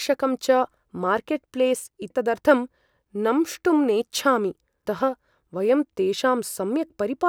च market place इत्येतदर्थं नंष्टुं नेच्छामि। अतः वयं तेषां सम्यक् परिपालनं